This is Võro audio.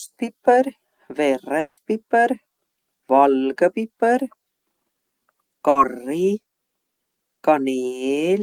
pipõr, verrev pipõr, valgõ pipõr, karri, kaneel,